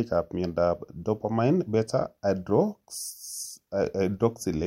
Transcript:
miondop dopamine beta hydroxylase